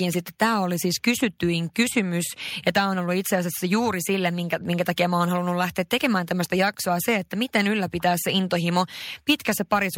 sitten tämä oli siis kysytyin kysymys ja tämä on ollut itse asiassa juuri sille, minkä, minkä takia mä oon halunnut lähteä tekemään tämmöistä jaksoa se, että miten ylläpitää se intohimo pitkässä